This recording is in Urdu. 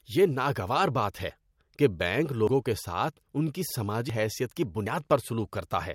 یہ ناگوار بات ہے کہ بینک لوگوں کے ساتھ ان کی سماجی حیثیت کی بنیاد پر سلوک کرتا ہے۔